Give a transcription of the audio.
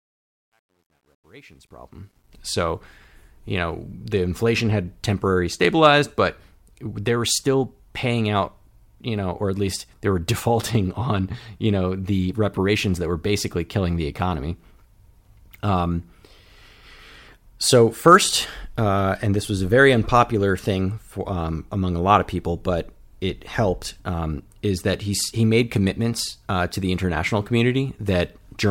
that he had to tackle was that reparations problem. So, you know, the inflation had temporarily stabilized, but they were still paying out, you know, or at least they were defaulting on, you know, the reparations that were basically killing the economy. Um, so first, uh, and this was a very unpopular thing for, um, among a lot of people, but it helped. Um, is that he he made commitments uh, to the international community that